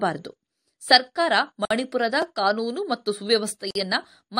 ನಡೆಯಬಾರದು ಸರ್ಕಾರ ಮಣಿಪುರದ ಕಾನೂನು ಮತ್ತು ಸುವ್ಯವಸ್ಥೆಯನ್ನ